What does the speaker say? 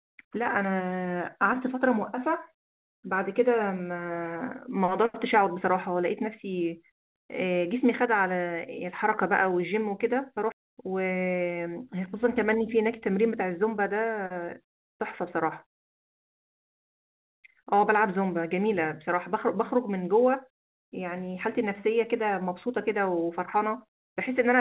لا انا قعدت فترة موقفة بعد كده ما ما قدرتش اقعد بصراحة ولقيت نفسي آه، جسمي خد على الحركة بقى والجيم وكده فروحت وخصوصا كمان إن في هناك التمرين بتاع الزومبا ده آه، تحفة بصراحة اه بلعب زومبا جميلة بصراحة بخرج بخرج من جوه يعني حالتي النفسية كده مبسوطة كده وفرحانة بحس ان انا